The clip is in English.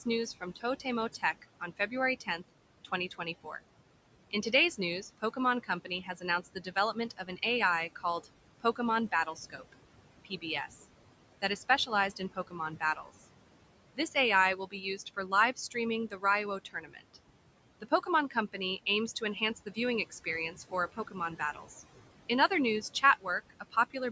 news from Totemo Tech on February 10th, 2024. In today's news, Pokemon Company has announced the development of an AI called Pokemon Battlescope, PBS, that is specialized in Pokemon battles. This AI will be used for live streaming the Ryuoh tournament. The Pokemon Company aims to enhance the viewing experience for Pokemon battles. In other news, Chatwork, a popular